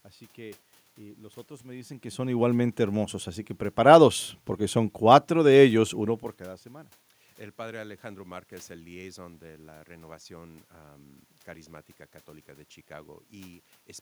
Así que eh, los otros me dicen que son igualmente hermosos, así que preparados, porque son cuatro de ellos, uno por cada semana. El padre Alejandro Márquez, el liaison de la renovación carismática católica de Chicago, y